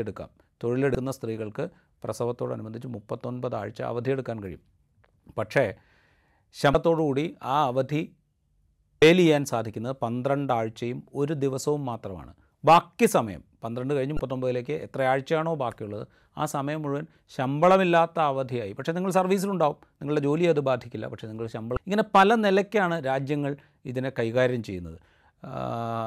അവധിയെടുക്കാം തൊഴിലെടുക്കുന്ന സ്ത്രീകൾക്ക് പ്രസവത്തോടനുബന്ധിച്ച് മുപ്പത്തൊൻപത് ആഴ്ച അവധിയെടുക്കാൻ കഴിയും പക്ഷേ ശമ്പളത്തോടുകൂടി ആ അവധി അവേൽ ചെയ്യാൻ സാധിക്കുന്നത് പന്ത്രണ്ടാഴ്ചയും ആഴ്ചയും ഒരു ദിവസവും മാത്രമാണ് ബാക്കി സമയം പന്ത്രണ്ട് കഴിഞ്ഞ് മുപ്പത്തൊമ്പതിലേക്ക് എത്ര ആഴ്ചയാണോ ബാക്കിയുള്ളത് ആ സമയം മുഴുവൻ ശമ്പളമില്ലാത്ത അവധിയായി പക്ഷേ നിങ്ങൾ സർവീസിലുണ്ടാവും നിങ്ങളുടെ ജോലി അത് ബാധിക്കില്ല പക്ഷേ നിങ്ങൾ ശമ്പളം ഇങ്ങനെ പല നിലയ്ക്കാണ് രാജ്യങ്ങൾ ഇതിനെ കൈകാര്യം ചെയ്യുന്നത്